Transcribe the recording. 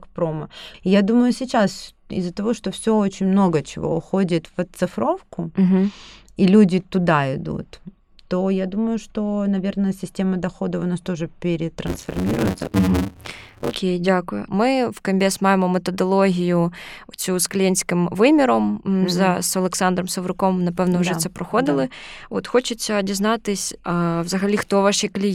промо. И я думаю, сейчас из-за того, что все очень много чего уходит в цифровку mm-hmm. и люди туда идут. то я думаю, что, наверное, система доходов у нас тоже перетрансформируется. Угу. Окей, дякую. Ми в Камбіс маємо методологію цю з клієнтським виміром угу. за з Олександром Савруком. Напевно, вже да. це проходили. Да. От хочеться дізнатись а, взагалі, хто ваші